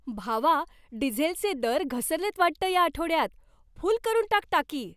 भावा, डिझेलचे दर घसरलेत वाटतं या आठवड्यात. फुल करून टाक टाकी.